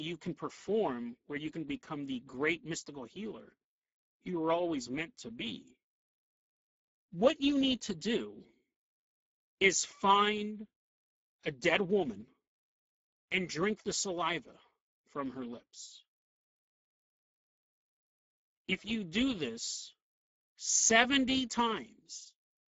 you can perform where you can become the great mystical healer you were always meant to be. What you need to do is find a dead woman and drink the saliva from her lips if you do this 70 times,